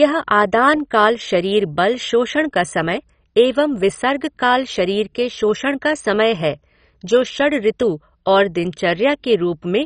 यह आदान काल शरीर बल शोषण का समय एवं विसर्गकाल शरीर के पोषण का समय है जो षडऋतु और दिनचर्या के रूप में